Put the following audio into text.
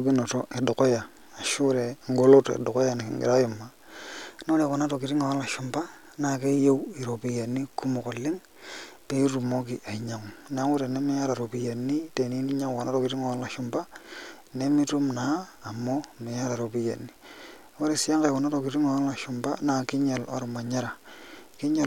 engolikinoto edukuya ashu engoloto edukuya nikingira aimaa, na ore kuna tokitin olashumba na keyieu ropiyani kumok oleng pitumoki ainyangu ropiyani tenimiata olashumba nimitum na amu meeta iropiyiani, ore taa enkae kunatokitin olashumba na kinyal ormanyara, kinyal